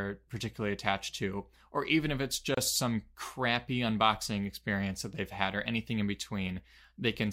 particularly attached to, or even if it's just some crappy unboxing experience that they've had or anything in between, they can